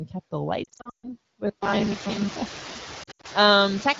and kept the lights on with buying the candles. Um, text